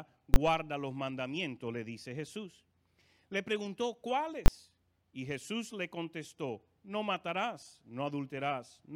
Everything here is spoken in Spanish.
guarda los mandamientos, le dice Jesús. Le preguntó, ¿cuáles? Y Jesús le contestó, no matarás, no adulterás, no